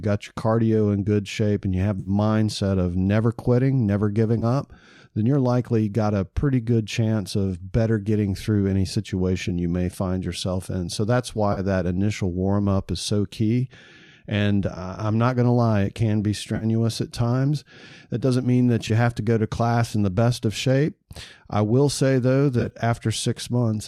got your cardio in good shape, and you have mindset of never quitting, never giving up, then you're likely got a pretty good chance of better getting through any situation you may find yourself in. So that's why that initial warm up is so key. And I'm not going to lie, it can be strenuous at times. That doesn't mean that you have to go to class in the best of shape. I will say, though, that after six months,